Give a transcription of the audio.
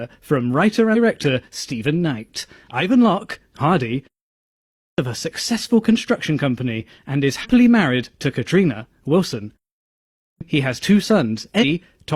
from writer director Steven Knight. Ivan Locke, Hardy, of a successful construction company and is happily married to Katrina Wilson, he has two sons, Eddie, Tom